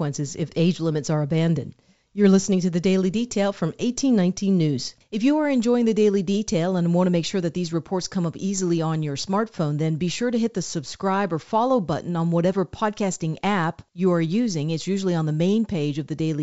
if age limits are abandoned. You're listening to the Daily Detail from 1819 News. If you are enjoying the Daily Detail and want to make sure that these reports come up easily on your smartphone, then be sure to hit the subscribe or follow button on whatever podcasting app you are using. It's usually on the main page of the Daily